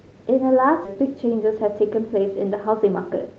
in the last big changes have taken place in the housing market